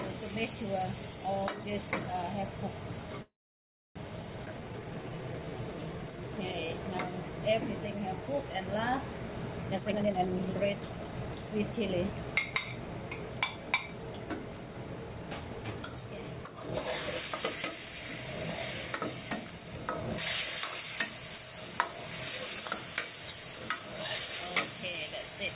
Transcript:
the vegetables all just uh, have cooked Okay. now everything have cooked and last, the spring onion and red sweet chili.